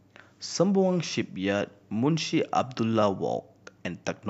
Sembawang Shipyard Munshi Abdullah Walk and